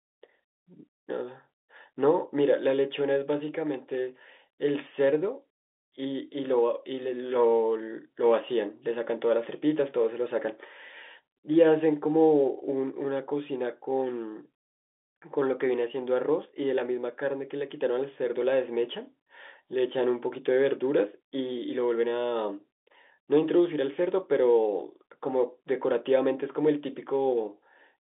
No, No, mira, la lechona es básicamente el cerdo y, y lo y le- lo, lo vacían, le sacan todas las tripitas, todo se lo sacan. Y hacen como un- una cocina con, con lo que viene haciendo arroz y de la misma carne que le quitaron al cerdo la desmechan, le echan un poquito de verduras y, y lo vuelven a no introducir al cerdo, pero como decorativamente es como el típico,